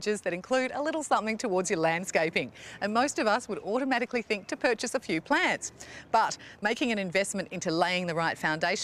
that include a little something towards your landscaping, and most of us would automatically think to purchase a few plants. But making an investment into laying the right foundation